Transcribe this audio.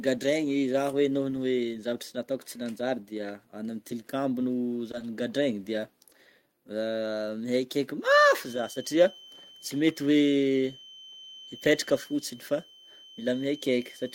nigadraigny hoe zaho nohon'ny hoe zavatra nataoko tsy najary de any amin'ny tilikambo no zah nigadraigny dia mihaikihaiky mafy zah satria tsy mety hoe hipetraka fotsiny fa mila mihaikihaiky satria